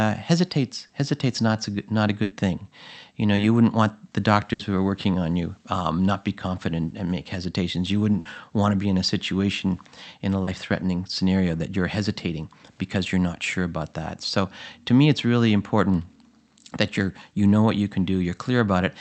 hesitates hesitates not a good, not a good thing. You know, you wouldn't want the doctors who are working on you um, not be confident and make hesitations. You wouldn't want to be in a situation in a life threatening scenario that you're hesitating because you're not sure about that. So, to me, it's really important that you're, you know what you can do, you're clear about it,